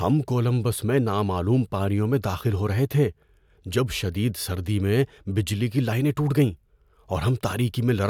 ہم کولمبس میں نامعلوم پانیوں میں داخل ہو رہے تھے جب شدید سردی میں بجلی کی لائنیں ٹوٹ گئیں، اور ہم تاریکی میں